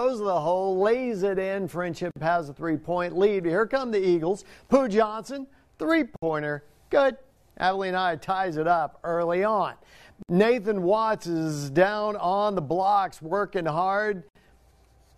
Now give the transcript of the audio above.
goes to the hole, lays it in. Frenship has a three-point lead. Here come the Eagles. Pooh Johnson, three-pointer, good. Abilene High ties it up early on. Nathan Watts is down on the blocks, working hard.